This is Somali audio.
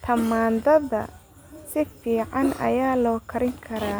Tamaandhada si fiican ayaa loo karin karaa.